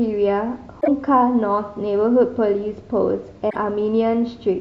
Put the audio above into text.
Keria Hong Kah North Neighbourhood Police Post and Armenian Street